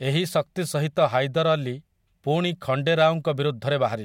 ଏହି ଶକ୍ତି ସହିତ ହାଇଦର୍ ଅଲି ପୁଣି ଖଣ୍ଡେ ରାଓଙ୍କ ବିରୁଦ୍ଧରେ ବାହାରିଲେ